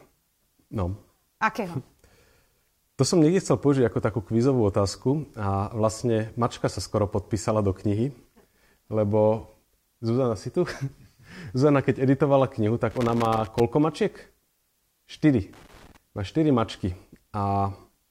No. Akého? To som niekde chcel použiť ako takú kvízovú otázku a vlastne mačka sa skoro podpísala do knihy, lebo Zuzana si tu? Zuzana, keď editovala knihu, tak ona má koľko mačiek? Štyri Má štyri mačky a